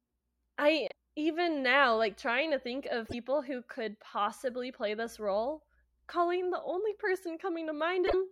I even now, like trying to think of people who could possibly play this role, Colleen, the only person coming to mind